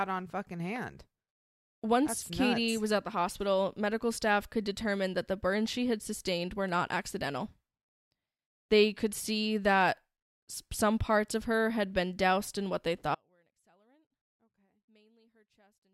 on fucking hand. Once That's Katie nuts. was at the hospital, medical staff could determine that the burns she had sustained were not accidental. They could see that some parts of her had been doused in what they thought